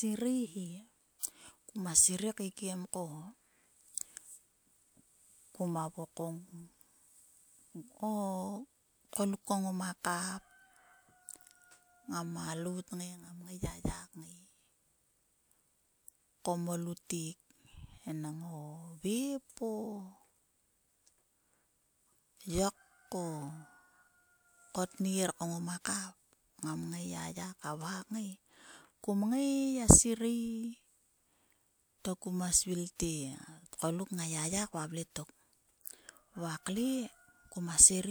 sirei he! Koma serei keikiem ko koma vokongko o tgoluk ko ngoma kap ngama ngai gia ya kngai ko mo lutek. enang o vep o. yok o, kner ko ngoma kap ngam ngai gia ya ka vha ngai. Kum ngai gia sirei to kuma sirei te o tgoluk nga ya kvavletok. Va kle kuma sivei